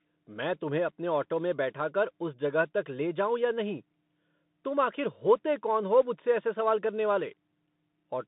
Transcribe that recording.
मैं तुम्हें अपने ऑटो में बैठाकर उस जगह तक ले जाऊँ या नहीं। तुम आखिर होते कौन हो मुझसे ऐसे सवाल करने वाले? ऑटो